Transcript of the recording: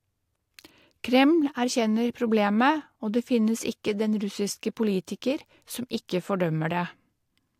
Kreml erkjenner problemet, og det finnes ikke den russiske politiker som ikke fordømmer det.